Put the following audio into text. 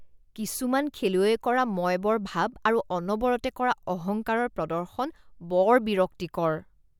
কিছুমান খেলুৱৈয়ে কৰা মইবৰ ভাব আৰু অনবৰতে কৰা অহংকাৰৰ প্ৰদৰ্শন বৰ বিৰক্তিকৰ